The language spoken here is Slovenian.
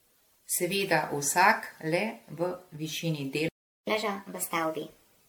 Seveda vsak le v višini deleža v stavbi.